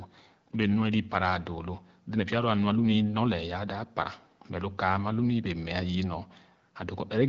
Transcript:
mmɛ doo mmɛ nu ali para doo lo dèdèn pya a lua nya lu nu i nɔr lɛɛ yaa para mɛ lo ka ama lu nu i ba